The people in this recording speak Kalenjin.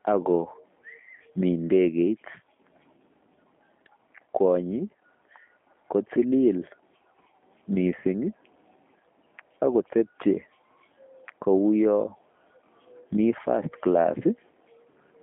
Ako mii ndekeit kwonyi kotililil missingi ak kotepchie kouwon mii first class